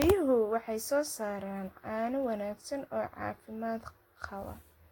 Riyuhu waxay soo saaraan caano wanaagsan oo caafimaad qaba.